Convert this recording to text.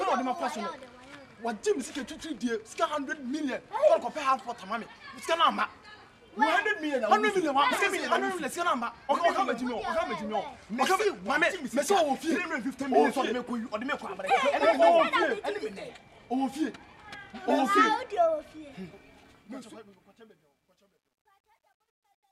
o de ma fa sɔrɔ wa ji mi se ka tutu die se ka hundred million kɔrɔ kɔfɛ half for tamami se ka n'a ma one hundred million one hundred million wa one hundred million one hundred million sikana mba ọkà ọkà méjì mi ọ ọkà méjì mi ọ ọkà méjì mami mẹsẹ ọwọ fie three hundred and fifty million ọsọ ọdún mẹkọ ọdún mẹkọ abẹrẹ ẹni mi ọwọ fie ẹni mi nẹ ọwọ fie ọwọ fie. Kọ̀tọ̀ bẹ̀bí ọ̀ kọ̀tọ̀ bẹ̀bí ọ̀. Bàtà dẹ̀ mo tẹ